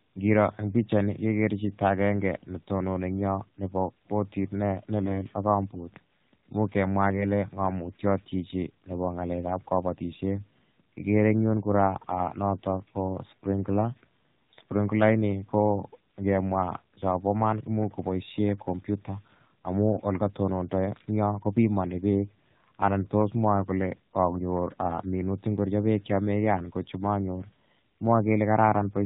Ngiro eng' pichaini kekere chito agenge ne tononi eng' yo nepo kotit ne lel ak kambut. Imuch kemwa kele ng'amutiat chichi nepo ng'alekap kapatishet. Kikere eng' yun kora notok ko sprinkler. Srinkler ini ko ngemwa chapa iman ko imuch kopoishe kompyuta amu ole katononda eng' yo kopimani peek anan tos mwae kole kakonyor minutik ngorcho peek che yame gei anan ko cha manyor. Kimwae kele kararan